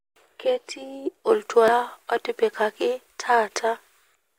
ketii oltwala otipikaki taata